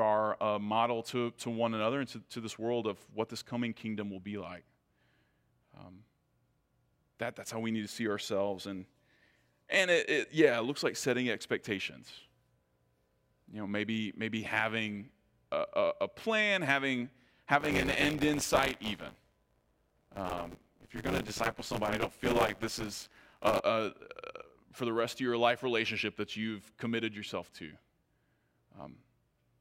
are a model to, to one another and to, to this world of what this coming kingdom will be like. Um, that, that's how we need to see ourselves. And, and it, it, yeah, it looks like setting expectations. You know, maybe, maybe having a, a, a plan, having, having an end in sight, even. Um, if you're going to disciple somebody, don't feel like this is a, a, for the rest of your life relationship that you've committed yourself to. Um,